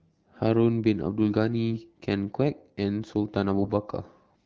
Harun Bin Abdul Ghani Ken Kwek and Sultan Abu Bakar